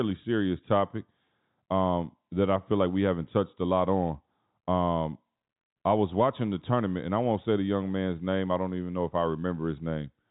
serious topic um, that I feel like we haven't touched a lot on. Um, I was watching the tournament, and I won't say the young man's name. I don't even know if I remember his name,